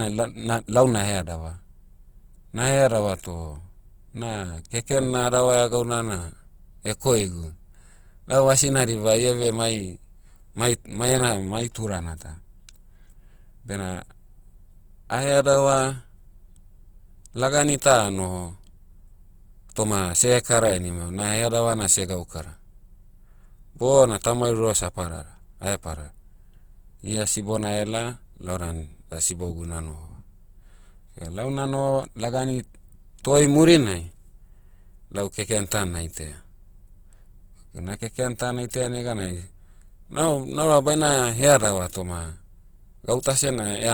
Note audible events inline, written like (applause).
la- na- lau naheadava. Naheadava toh, na keken na adavaia gauna na, ekoigu. Lau asi nadiba iabe mai, mait- mai ena- mai turana ta. Bena, aheadava, lagani ta anoho, toma sehekara henimai una headava na segaukara. Bona taumai ruas aparara, ahepara. Ia sibona ela, lau dan, da sibogu na noho. (hesitation) lau na noho, lagani, toi murinai, lau keken ta naitaia. Ena keken ta naitaia neganai, nau- naura baina headava toma, gauta seh na eha